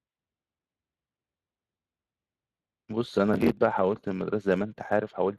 بص انا جيت بقى حولت المدرسه زي ما انت عارف حولت